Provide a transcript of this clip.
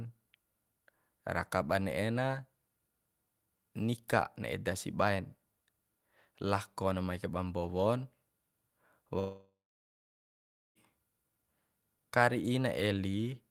raka ba ne'e na nika na eda si baen lako na mai kaiba mbowon kari'i na eli